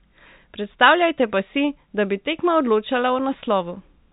Predstavljajte pa si, da bi tekma odločala o naslovu.